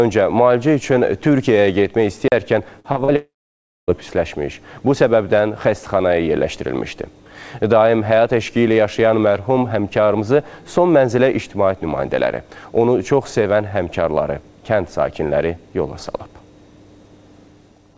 öncə müalicə üçün Türkiyəyə getmək istəyərkən hava halı pisləşmiş. Bu səbəbdən xəstəxanaya yerləşdirilmişdi. Daim həyat eşqi ilə yaşayan mərhum həmkarımızı son mənzilə ictimaiyyət nümayəndələri, onu çox sevən həmkarları, kənd sakinləri yola salıb.